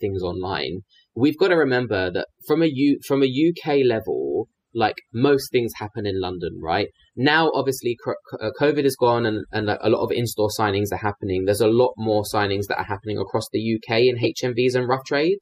things online. We've got to remember that from a U from a UK level, like most things happen in London, right? Now, obviously, uh, COVID is gone and, and a lot of in store signings are happening. There's a lot more signings that are happening across the UK in HMVs and rough trades,